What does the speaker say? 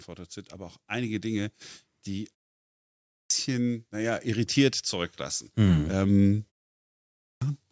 sind, aber auch einige Dinge, die bisschen, naja, irritiert zurücklassen. Mhm. Ähm, wollen machen?